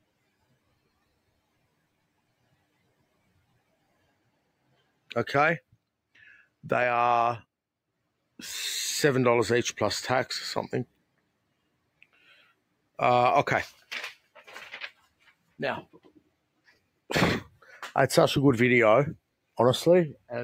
Okay. They are seven dollars each plus tax or something uh, okay now it's such a good video honestly and